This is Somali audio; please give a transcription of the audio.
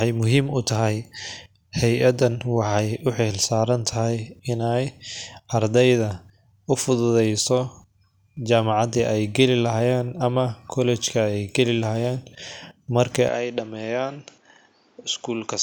muhiim u tahay ,hayadan waxeey u xil saaran tahay ineey ardeyda ufududeyso jaamacadi ay gali lahayeen ama college ki ay gali lahayeen ,marki ay dhameyaan skuulka